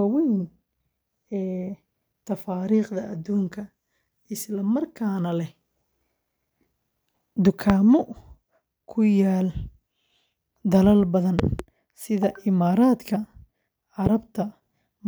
waaweyn ee tafaariiqda adduunka, isla markaana leh dukaamo ku yaal dalal badan sida Imaaraatka Carabta,